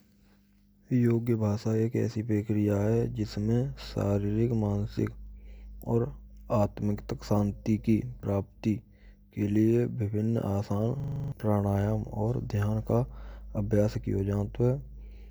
Yogya bhaash ek aisee prakriya hay. Jisamen shaareerik maanasik aur aatmik tak shaanti kee praapti ke lie vividh aasan praanaayaam aur dhyaan ka abhyaas kiyo jat hay.